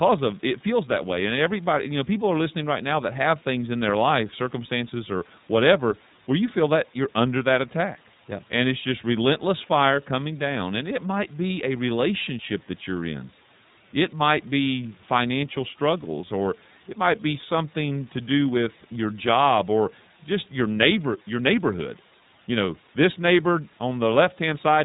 of it feels that way. And everybody, you know, people are listening right now that have things in their life, circumstances or whatever, where you feel that you're under that attack. Yeah. And it's just relentless fire coming down. And it might be a relationship that you're in. It might be financial struggles or it might be something to do with your job or just your neighbor your neighborhood you know, this neighbor on the left hand side